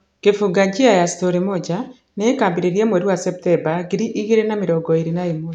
'Kifunganjia ya Story Moja nĩ ĩkaambĩrĩria mweri wa ceptemba ngiri igĩrĩ na mĩrongo ĩrĩ na ĩmwe